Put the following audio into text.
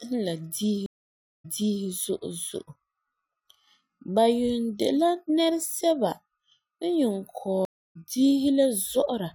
la diisi zo'e zo'e. Ba yuun de la nɛreba n yuun kɔɔri diisi la zɔ'ɔra